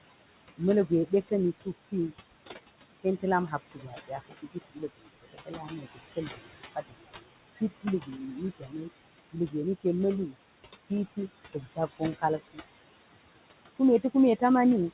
malgwede ka̱ni tukti, tenɗeta̱ lam hopti gwashiake kubit ilgon so de ka lami ta̱ pa̱l da̱nti hwa da̱n tiwu hwit ugwe nigame ilgwe ni ten ma̱liwu hwiti ba̱k zak gon kalso kume ta̱ kume ta maniwu